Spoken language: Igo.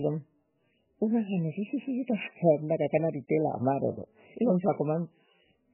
kile. Ɔm uná hà nɛ fífítíì kása ɔm nákaká ná ɖi télà à máa ɖɔ̀ɖɔ̀, ígbɔ ɔm tu fàkɔ màán